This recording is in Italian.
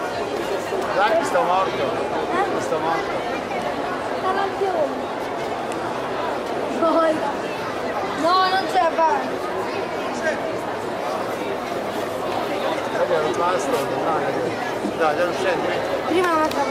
Dai, che sto morto. Eh? Sto morto. Davanti a uno. No, non ce la fai. Dai, non basta, dai, dai, non scendi. Prima un'altra